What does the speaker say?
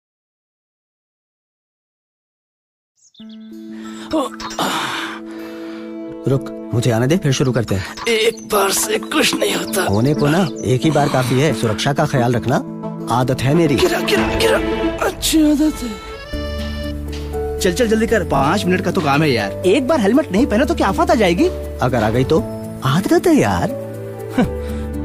रुक मुझे आने दे फिर शुरू करते हैं एक बार से कुछ नहीं होता होने को ना एक ही बार काफी है सुरक्षा का ख्याल रखना आदत है मेरी गिरा, गिरा, गिरा। अच्छी आदत है चल चल जल्दी कर पाँच मिनट का तो काम है यार एक बार हेलमेट नहीं पहना तो क्या आफत आ जाएगी अगर आ गई तो आदत है यार